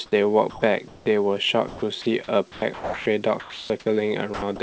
they walked back they were shocked to see A pack of stray dogs circling around the